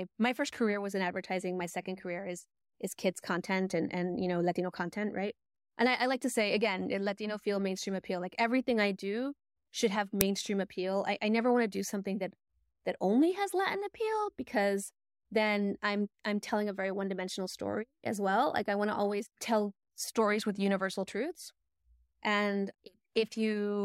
my first career was in advertising, my second career is is kids content and and you know Latino content, right? And I, I like to say again, Latino feel mainstream appeal. Like everything I do should have mainstream appeal. I, I never want to do something that that only has Latin appeal because then I'm I'm telling a very one dimensional story as well. Like I want to always tell stories with universal truths. And if you